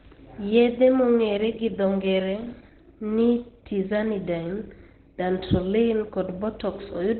Yedhe mong'ere gi dho ng'ere ni Tizanidine ,dantrolene kod Botox oyud